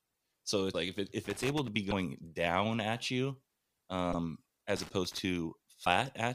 so it's like if, it, if it's able to be going down at you um, as opposed to flat at